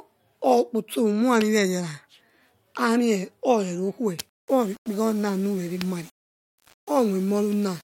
okpotso umeanivers ameor rerukue orikpego na mure remare or moimor ma